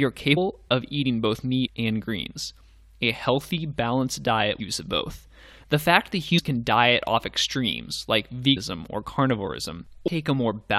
are capable of eating both meat and greens. A healthy, balanced diet use of both. The fact that humans can diet off extremes, like veganism or carnivorism, take a more